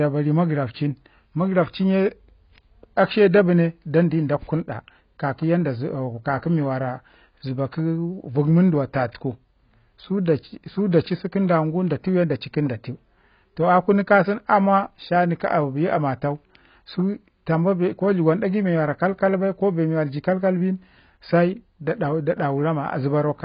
da buri magəracin, magəfcin akshi da bəna. Dan di ndak kunɗa ka kə yada zəba vak munduwa tatku su da ci kə dangu dati ke da ci kə da ti, toh a kunu kaswn amma shaii kə bik amatau su tambe bee ko dləgwan dagai mi wara kalkal bai ko bee wara ji kalkal bai sai da dawi rama a zəba ro